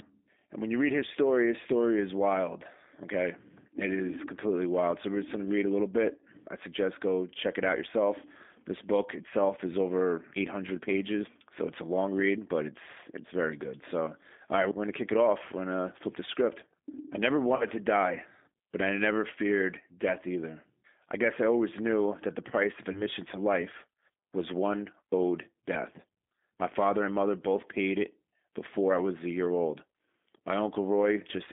and when you read his story, his story is wild. Okay, it is completely wild. So we're just gonna read a little bit. I suggest go check it out yourself. This book itself is over 800 pages, so it's a long read, but it's it's very good. So, all right, we're gonna kick it off. We're gonna flip the script. I never wanted to die but I never feared death either. I guess I always knew that the price of admission to life was one owed death. My father and mother both paid it before I was a year old. My uncle Roy, just